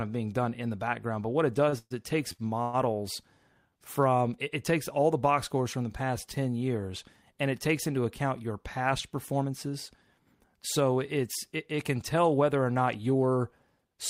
of being done in the background. But what it does, it takes models from it, it takes all the box scores from the past ten years, and it takes into account your past performances. So it's it, it can tell whether or not you're